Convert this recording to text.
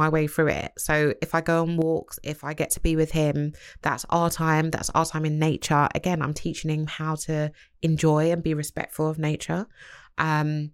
my way through it. So if I go on walks, if I get to be with him, that's our time. That's our time in nature. Again, I'm teaching him how to enjoy and be respectful of nature. Um,